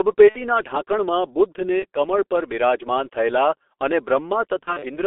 શબપેટીના ઢાંકણમાં બુદ્ધને કમળ પર બિરાજમાન થયેલા અને બ્રહ્મા તથા ઇન્દ્ર